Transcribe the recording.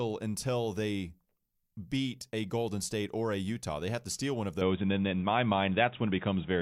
until they beat a Golden State or a Utah. They have to steal one of those, and then in my mind, that's when it becomes very